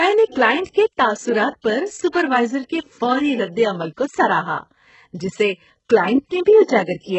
میں نے کلائنٹ کے تاثرات پر سپروائزر کے فوری ردعمل کو سراہا جسے کلائنٹ نے بھی اجاگر کیا۔